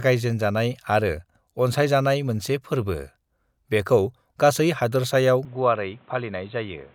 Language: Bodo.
जागायजेनजानाय आरो अनसायजानाय मोनसे फोरबो; बेखौ गासै हादोरसायाव गुवारै फालिनाय जायो।